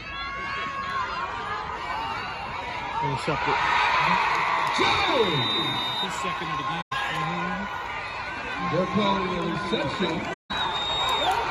Finish up it. Joe! His second of the game. Mm -hmm. They're calling a reception.